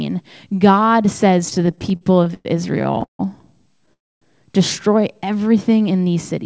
God says to the people of Israel, Destroy everything in these